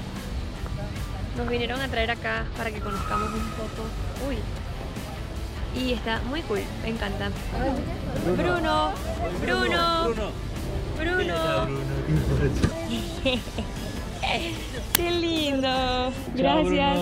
Nos vinieron a traer acá para que conozcamos un poco. Uy. Y está muy cool, me encanta. Bruno, Bruno. Bruno. Bruno. Qué lindo. Gracias.